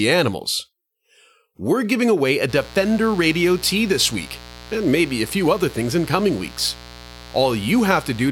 the animals. We're giving away a Defender Radio tee this week, and maybe a few other things in coming weeks. All you have to do